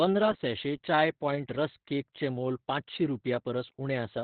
पंदरा सैैशे चाय point rusk cake चें मोल पांचशी रुपयां परस उणें आसा?